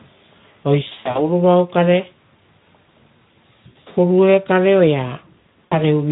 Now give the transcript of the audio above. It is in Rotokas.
oisio osa uruvau kare, kurue kare oea